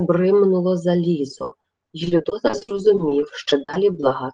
бримнуло залізо, й Людота зрозумів, що далі благати